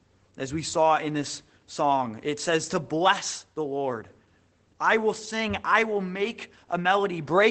As we saw in this song, it says, To bless the Lord. I will sing, I will make a melody, break